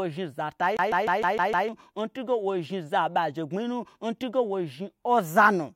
wozhni zatai n tunge wo zhni za aboajegbmi nu. n tunge wo zhni oza nu